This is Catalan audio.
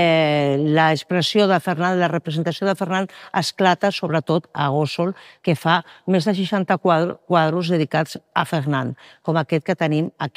eh, la expressió de Ferran, la representació de Ferran esclata sobretot a Gósol, que fa més de 60 quadros dedicats a Ferran, com aquest que tenim